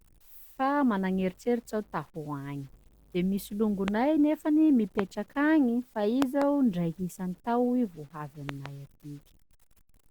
fa managn'eritseritsy aho ta hoagny, de misy longonay nefany mipetraka agny, fa ihe zao in-draiky isan-tao vao havy aminay atiky.